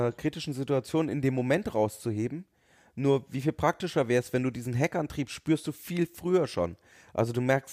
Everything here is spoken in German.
einer kritischen Situation in dem Moment rauszuheben. Nur wie viel praktischer wäre es, wenn du diesen Hackantrieb spürst du viel früher schon. Also du merkst,